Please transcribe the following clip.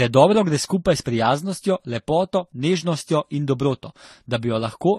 Predobro gre skupaj s prijaznostjo, lepoto, nežnostjo in dobroto, da bi jo lahko